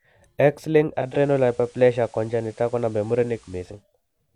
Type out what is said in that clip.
X linked adrenal hypoplasia congenita konome murenik missing